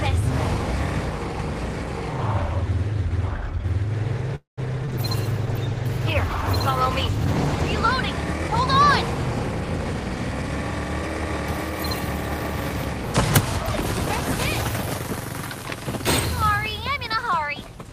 Here, follow me.